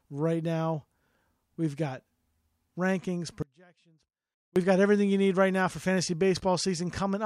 right now. We've got rankings, We've got everything you need right now for fantasy baseball season coming